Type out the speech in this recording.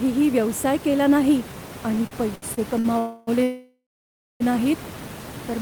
काहीही व्यवसाय केला नाही आणि पैसे कमावले नाहीत, तर